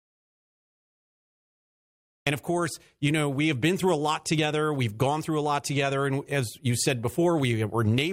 is And of course, you know, we have been through a lot together. We've gone through a lot together. And as you said before, we were neighbors